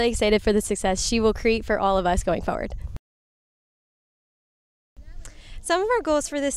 excited for the success she will create for all of us going forward. Some of our goals for this